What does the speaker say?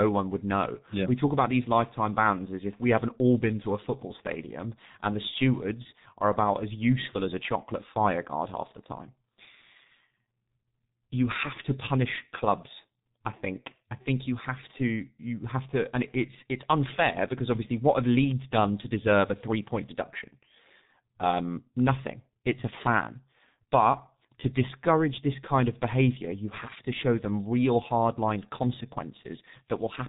no one would know. Yeah. We talk about these lifetime bans as if we haven't all been to a football stadium and the stewards are about as useful as a chocolate fire guard half the time you have to punish clubs. I think. I think you have to. You have to, and it's it's unfair because obviously, what have Leeds done to deserve a three point deduction? Um, nothing. It's a fan, but to discourage this kind of behaviour, you have to show them real hardline consequences that will